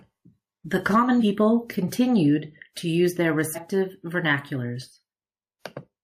The common people continued to use their respective vernaculars.